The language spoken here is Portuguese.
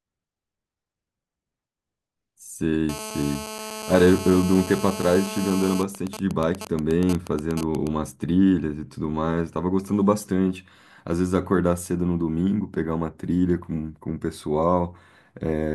sei, sei. Cara, eu, eu de um tempo atrás estive andando bastante de bike também, fazendo umas trilhas e tudo mais. Tava gostando bastante. Às vezes acordar cedo no domingo, pegar uma trilha com, com o pessoal.